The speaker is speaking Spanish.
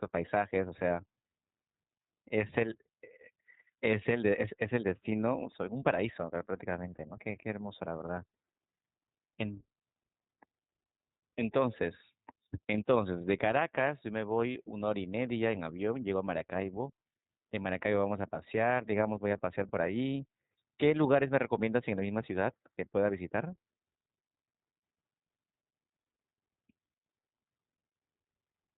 paisajes, o sea, es el, es el, de- es, es el destino, o sea, un paraíso acá prácticamente, ¿no? Qué, qué hermoso, la verdad. En- entonces, entonces, de Caracas yo me voy una hora y media en avión, llego a Maracaibo. En Maracaibo vamos a pasear, digamos, voy a pasear por ahí. ¿Qué lugares me recomiendas en la misma ciudad que pueda visitar?